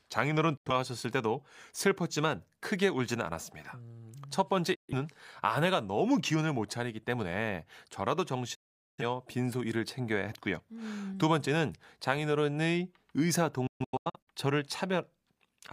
장인어른 돌아가셨을 때도 슬펐지만 크게 울지는 않았습니다. 음. 첫 번째 이유는 아내가 너무 기운을 못 차리기 때문에 저라도 정신을 차리며 빈소일을 챙겨야 했고요. 음. 두 번째는 장인어른의 의사 동서와 저를 차별,